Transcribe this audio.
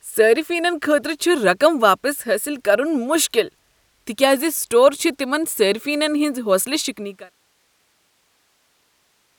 صٲرفینن خٲطرٕ چھ رقم واپس حأصل کرن مشکل تکیاز سٹور چھ تمن صٲرفینن ہنٛز حوصلہٕ شکنی کران یم یہِ کوشش کران چھ۔